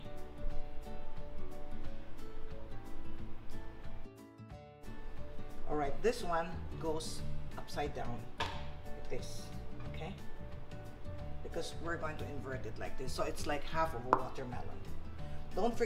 Alright, this one goes upside down like this. Okay? Because we're going to invert it like this. So it's like half of a watermelon. Don't